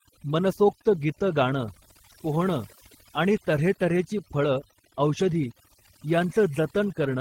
मनसोक्त गीतं गाणं, पोहणं आणि त हेत हेची फळं औषधी यांच जतन करणं,